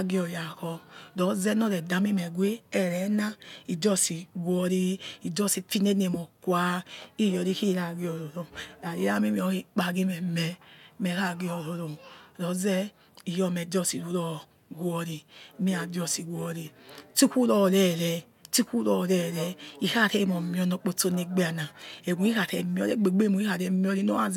mekhagioya kor roze nor redami mewe erena ijusi worie he jusi finene moikua iyori khi raglororo rari amime okhekpa gimeme eragiororo noza iyome josi ruro wori mere jusi wori sukuro rere sukurorere ikharemor mie onokpo sona egbina emoniri khare miori egbebi emi rikhare miori nor raze